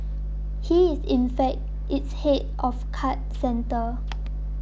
he is in fact its head of card centre